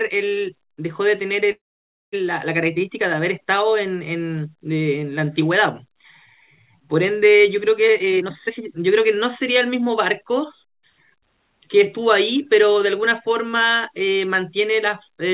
el... dejó de tener el- la, la característica de haber estado en, en- de- en la antigüedad. Por ende, yo creo que eh, no sé si, yo creo que no sería el mismo barco, que estuvo ahí, pero de alguna forma eh, mantiene la,